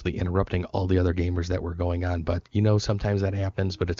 interrupting all the other gamers that were going on, but you know sometimes that happens, but it's